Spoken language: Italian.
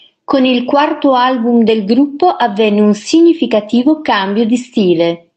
Con il quarto album del gruppo avvenne un significativo cambio di stile.